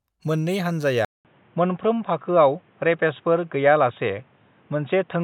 मोन्नै हानजाया मोनफ्रोम फाखोआव रेपेचेजफोर गैयालासे मोनसे